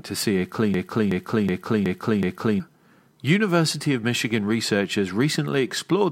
to see a clean University of Michigan researchers recently explored